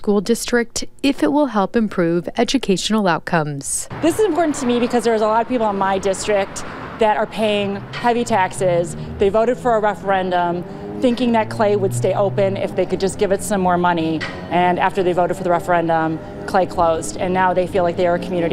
School District if it will help improve educational outcomes. This is important to me because there's a lot of people in my district that are paying heavy taxes. They voted for a referendum thinking that Clay would stay open if they could just give it some more money. And after they voted for the referendum, Clay closed. And now they feel like they are a community